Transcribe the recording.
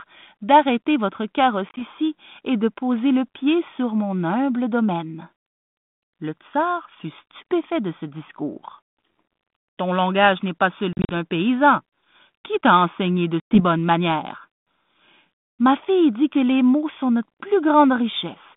d'arrêter votre carrosse ici et de poser le pied sur mon humble domaine. Le tsar fut stupéfait de ce discours. Ton langage n'est pas celui d'un paysan. Qui t'a enseigné de bonnes manières? Ma fille dit que les mots sont notre plus grande richesse